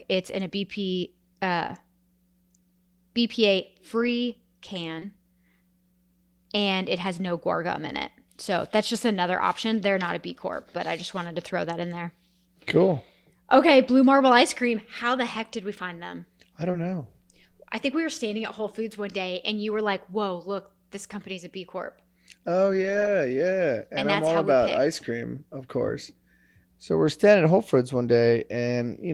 It's in a BP uh, BPA free can and it has no guar gum in it. So that's just another option. They're not a B Corp, but I just wanted to throw that in there. Cool. Okay, Blue Marble Ice Cream. How the heck did we find them? I don't know. I think we were standing at Whole Foods one day and you were like, whoa, look, this company's a B Corp. Oh, yeah, yeah. And, and I'm all about ice cream, of course. So we're standing at Whole Foods one day and, you